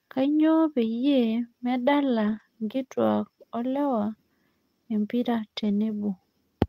Kanyoo peyie medala nkituak olewa empira tenebo